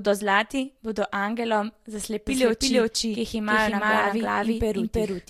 bodo zlati, bodo angelom zaslepili oči, ki jih imajo na glavi in perutih.